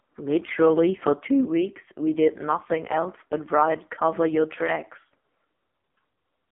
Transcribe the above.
Literally, for two weeks, we did nothing else but write "Cover Your Tracks".